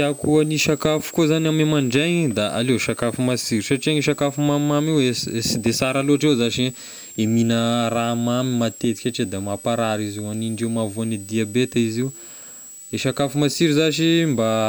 tiako hoan'ny sakafo koa zagny ame mandraigny da aleo sakafo masiro satria ny sakafo mamimamy io eh si- sy de sara loatra io zashy e mihigna raha mamy matetika satria da mamparary izy io, hanindreo mahavoan'ny diabeta izy io, e sakafo masiro zashy mba